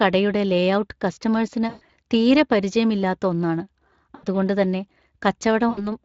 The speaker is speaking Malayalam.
കടയുടെ ലേഔട്ട് കസ്റ്റമേഴ്‌സിന് തീരെ പരിചയം ഇല്ലാത്ത ഒന്നാണ്; അതുകൊണ്ട് തന്നെ കച്ചവടം ഒന്നും